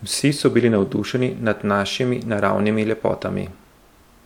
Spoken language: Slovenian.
Vsi so bili navdušeni nad našimi naravnimi lepotami.